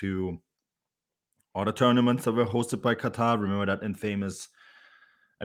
to other tournaments that were hosted by Qatar. Remember that infamous. I